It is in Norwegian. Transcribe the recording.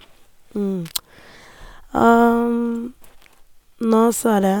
Nå så er det...